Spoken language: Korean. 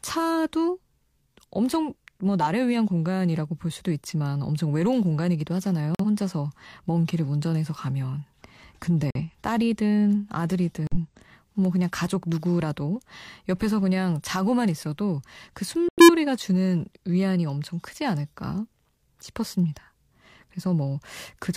차도 엄청 뭐 나를 위한 공간이라고 볼 수도 있지만 엄청 외로운 공간이기도 하잖아요. 혼자서 먼 길을 운전해서 가면. 근데 딸이든 아들이든 뭐 그냥 가족 누구라도 옆에서 그냥 자고만 있어도 그 숨소리가 주는 위안이 엄청 크지 않을까 싶었습니다. 그래서 뭐 그